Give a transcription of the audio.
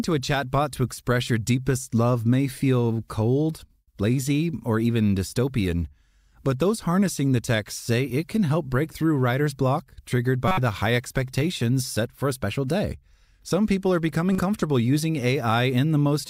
to a chatbot to express your deepest love may feel cold, lazy, or even dystopian, but those harnessing the tech say it can help break through writer's block triggered by the high expectations set for a special day. Some people are becoming comfortable using AI in the most